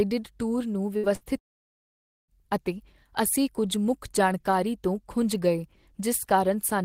guided tour ਨੂੰ ਵਿਵਸਥਿਤ ਅਤੇ ਅਸੀਂ ਕੁੱਝ ਮੁੱਖ ਜਾਣਕਾਰੀ ਤੋਂ ਖੁੰਝ ਗਏ ਜਿਸ ਕਾਰਨ